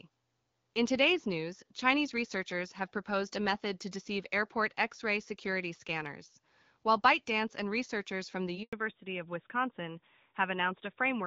In today's news, Chinese researchers have proposed a method to deceive airport X ray security scanners, while ByteDance and researchers from the University of Wisconsin have announced a framework